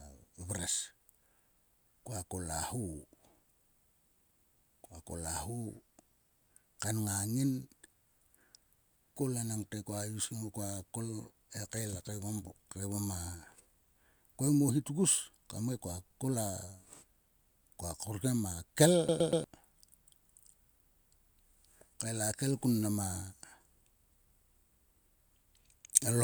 a vres. Koa kol a ho. koa kol a ho kaen ngang ngin. Kol enangte koa usgun kam kol he kael kaegom a kol ogu tgus. Kam ngai koa kol a. Koa hor tgem a kel. kael a kel kun mnam a